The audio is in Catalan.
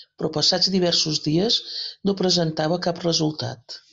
però passats diversos dies no presentava cap resultat.